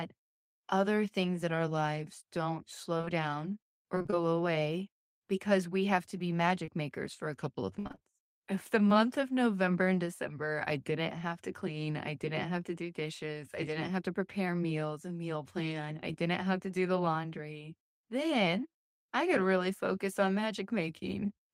other things in our lives don't slow down or go away because we have to be magic makers for a couple of months if the month of November and December, I didn't have to clean, I didn't have to do dishes, I didn't have to prepare meals, a meal plan, I didn't have to do the laundry, then I could really focus on magic making.